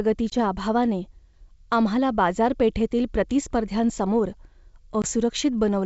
प्रगतीच्या अभावाने आम्हाला बाजारपेठेतील प्रतिस्पर्ध्यांसमोर असुरक्षित बनवले